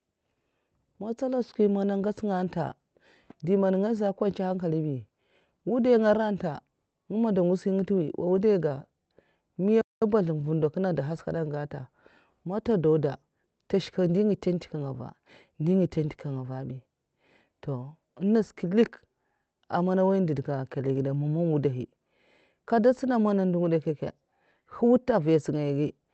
Uffff matsala skwi mana ngèts nga ntè dèh man nga zhè nkwancèhn hankali ba wudai nga aranta ngè mandangwazhi ngè ntèway wudai nga miyah bazlnga mvi dwè n nkinnè dèy nhaskada nga ngata auta dèw da ntè shkè ndè ndikan nga mva ndè ngèd ntè ndikan nga mva bi, to èhn nas nkilik amana nwoy ndèd ka ah nkilangèd nga mamwudahi nka ndè ntsuna mana ndu ngidè nkyènkyè ghuta mvan sungi ngaya ngè mwi